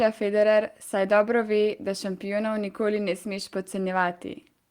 Federer, saj dobro ve, da šampionov nikoli ne smeš podcenjevati.